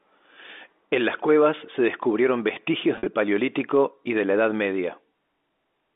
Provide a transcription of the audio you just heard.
En las cuevas, se descubrieron vestigios del paleolítico y de la Edad Media.